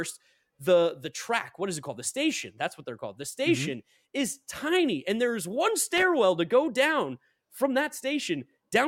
worst, the the track, what is it called? The station. That's what they're called. The mm-hmm. station mm-hmm. is tiny and there is one stairwell to go down from that station down